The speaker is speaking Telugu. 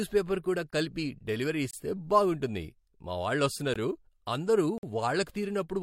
న్యూస్ పేపర్ కూడా కలిపి డెలివరీ ఇస్తే బాగుంటుంది! మా వాళ్ళు వస్తున్నారు, అందరూ వాళ్ళకు తీరినప్పుడు